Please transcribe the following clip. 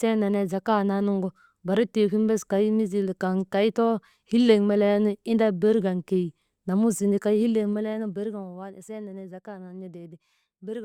esee nenee kadawan zakaa naa nuŋgu barik tiigin bes «hesitation» kay too hillek meleenu inda ber kan keyi namus windi, kay hillek meleenu berek kan wawan esee nenen zaka nan n̰oteeti, ber